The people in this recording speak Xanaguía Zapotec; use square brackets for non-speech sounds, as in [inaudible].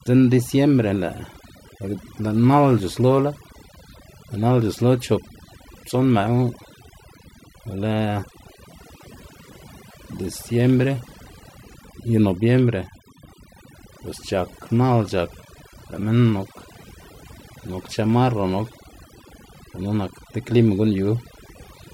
idzinn diciembre lë' [unintelligible] lë' nal c̲h̲uslola lë' nal c̲h̲uslo chop tson mëꞌ knu be lë disiembre y nobiembre bos c̲h̲ak nal c̲h̲ak lë' minn nok chamarra nok gunu nak ti klima gu'n yu.